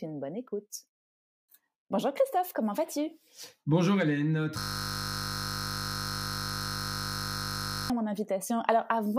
une bonne écoute. Bonjour Christophe, comment vas-tu Bonjour Hélène, très mon invitation. Alors, avant